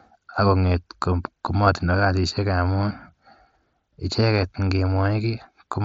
ako ng'et ko matindai kasishek amun icheget ngemwachi ki ko